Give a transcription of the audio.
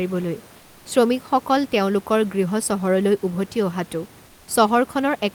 বিচাৰিবলৈ শ্ৰমিকসকল তেওঁলোকৰ গৃহচহৰলৈ উভতি অহাটো চহৰখনৰ এক